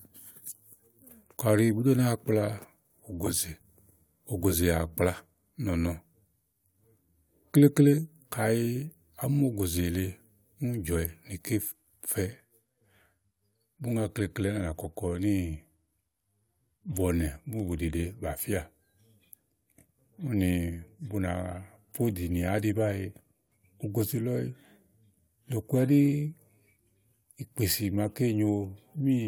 Kàɖi bù ú ɖonàa kpla ògòzè. Ògòzè àkpla nɔ́nɔ. Klekle kayi àá mu ògòzè le ùni Jɔ́ wɛ ni ké fɛ̀ɛ̀ bùŋa klekle ùni à nà kɔkɔ ànì bɔ̀nɛ̀ nì ànì bùɖiɖe bàfíà ùni bù ná póɖìníà àɖi báe lɔ̀ku ɛɖí ìkpèsi maké nyo ògòzè lɔ mí